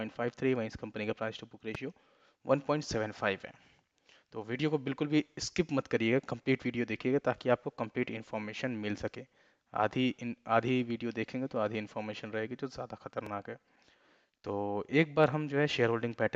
4.53 वहीं इस कंपनी का प्राइस टू बुक रेशियो 1.75 है तो वीडियो को बिल्कुल भी स्किप मत करिएगा कंप्लीट वीडियो देखिएगा ताकि आपको कंप्लीट इन्फॉर्मेशन मिल सके आधी इन आधी वीडियो देखेंगे तो आधी इन्फॉर्मेशन रहेगी जो ज़्यादा खतरनाक है तो एक बार हम जो है शेयर होल्डिंग पैटर्न